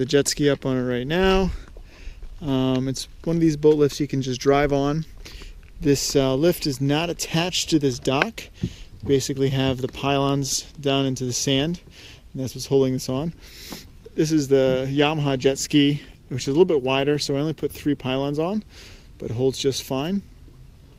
the jet ski up on it right now. Um, it's one of these boat lifts you can just drive on. This uh, lift is not attached to this dock. You basically have the pylons down into the sand, and that's what's holding this on. This is the Yamaha jet ski, which is a little bit wider, so I only put three pylons on, but holds just fine.